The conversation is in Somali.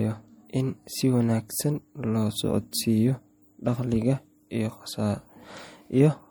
in si wanaagsan loo socodsiiyo dakhliga iyo